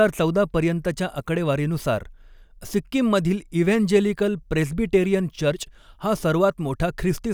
चौदा पर्यंतच्या आकडेवारीनुसार, सिक्कीममधील इव्हँजेलिकल प्रेस्बिटेरियन चर्च हा सर्वात मोठा ख्रिस्ती